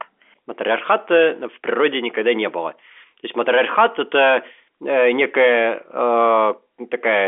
Матриархата в природе никогда не было. То есть матриархат – это Э, некая э, такая